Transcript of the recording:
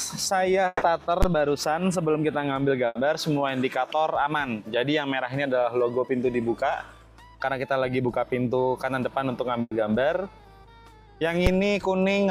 saya starter barusan sebelum kita ngambil gambar semua indikator aman. Jadi yang merah ini adalah logo pintu dibuka karena kita lagi buka pintu kanan depan untuk ngambil gambar. Yang ini kuning